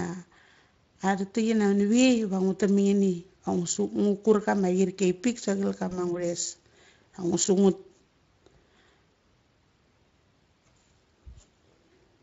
athek chni avenivichai va ngu tek ne ngini va ngusa ngu kur kama achirki aipik sagel kama thoses ma ngu su ngat.